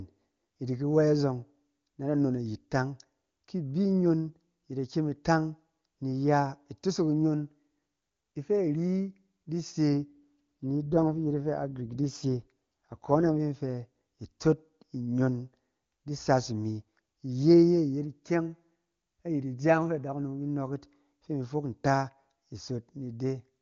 i di ki wey azɔng, na nanon ayit tang, ki bi nyon, i da kyem itang ni ya. Itosok inyon, ifɛ ari di se, ni dɔng fɛ yet afɛ agirik di se. Akone yɔng fi in fɛ itot inyon di sas imi, iye ye i yet ikyɛng ayɛt ija yɔng fɛ adakunom di nɔɔk yit fi in fok nta isot ni de.